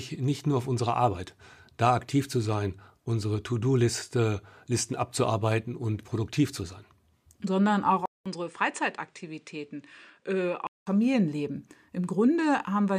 sich nicht nur auf unsere Arbeit. Da aktiv zu sein, unsere To-Do-Liste, Listen abzuarbeiten und produktiv zu sein. Sondern auch auf unsere Freizeitaktivitäten, äh, aufs Familienleben. Im Grunde haben wir